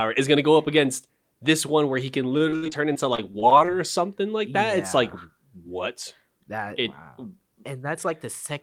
is gonna go up against this one where he can literally turn into like water or something like that. Yeah. It's like what? That it, wow. and that's like the second